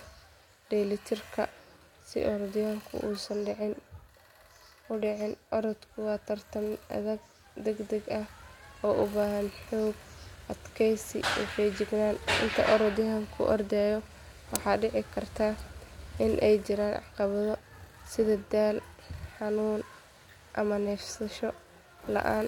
dheelitirka si uu orodyahanku uusan u dhicin. Orodku waa tartan adag, degdeg ah oo na u baahan xoog, adkaysi, iyo feejignaan. Marka orodyahanku ordayo, waxaa dhici kara in jiraan caqabado sida daal, xanuun, ama neefsasho la’aan.